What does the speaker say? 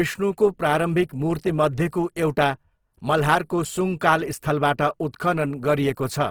विष्णुको प्रारम्भिक मूर्ति मध्येको एउटा मल्हारको सुङ्गकाल स्थलबाट उत्खनन गरिएको छ।